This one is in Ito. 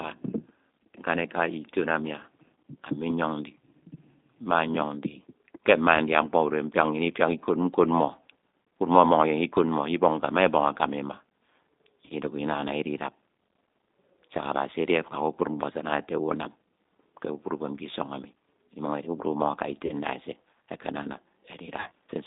nkanika ltieo amia, ami nyọñ ndi. Mma nyọñ ndi ke mma ndia mkpọ mbubney mfiak nnyin ifiak nkod mmọ kpukoru mmo emọñ nnyin ibọñ akam, nnyin ima ibọñ akam ima nnyin iduk inana idi idap siak Abasi edi akpak kpukpru mkpo se anade ete owu ama ke kpukpru uwem k'inọñ emi emọñ edi kpakpru mmọ eka atie nna esie ekenana edi idap se